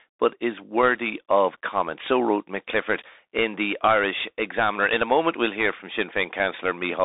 but is worthy of comment. So wrote Mick Clifford in the Irish Examiner. In a moment, we'll hear from Sinn Féin councillor Micheál